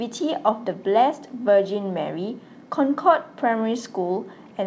of the Blessed Virgin Mary Concord Primary School and